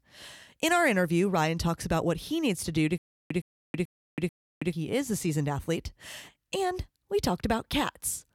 In our interview, Ryan talks about what he needs to do to he is a seasoned athlete. And we talked about cats,